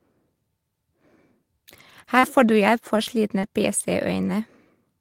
Her får du hjelp for slitne PC-øyne.